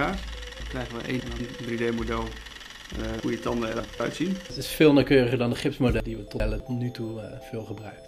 elkaar. En dan krijgen we één 3D-model hoe eh, je tanden eruit zien. Het is veel nauwkeuriger dan de gipsmodellen die we tot nu toe eh, veel gebruikten.